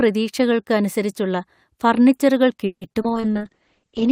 പ്രതീക്ഷകൾക്ക് അനുസരിച്ചുള്ള ഫർണിച്ചറുകൾ കിട്ടുമോ എന്ന്